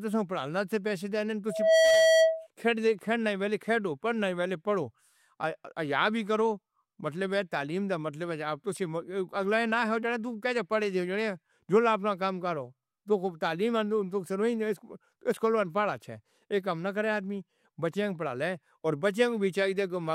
تُس پیسے دینے تُسی پڑھو، کھیل کھیڈݨ والے کھیڈو پڑھݨ والے پڑھو۔ عربی کرو مطلب اے تعلیم دا مطلب اے۔ ہݨ تُسی نہ ہو تو پڑھ جو اپݨا کم کرو۔ تاں خُوب تعلیم سکول پڑھا اے۔ اک ہاں آدمی بچے پڑھا لا تے بچے دے وی چاہیدا کہ ماں